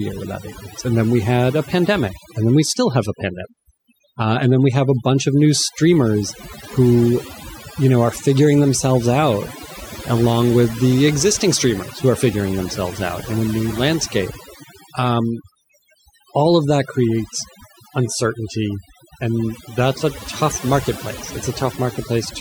year without agents, and then we had a pandemic, and then we still have a pandemic, uh, and then we have a bunch of new streamers who, you know, are figuring themselves out along with the existing streamers who are figuring themselves out in a new landscape. Um, all of that creates uncertainty, and that's a tough marketplace. It's a tough marketplace